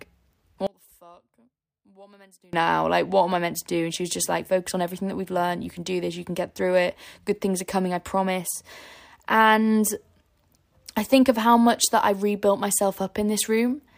What the fuck? What am I meant to do now? Like, what am I meant to do? And she was just like, Focus on everything that we've learned. You can do this. You can get through it. Good things are coming, I promise. And I think of how much that I rebuilt myself up in this room,